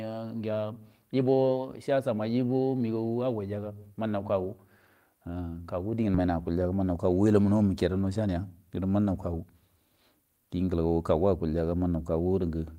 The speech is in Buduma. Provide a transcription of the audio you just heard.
gəa yəbo siyasa may rə yəbo məgaw aga ol yaga um mannaw kagu kagu wele welemu go məkeya dannaw saniya gərə mannaw kaga die ngalgo gə kagu akulja ga mannaw kagu gəra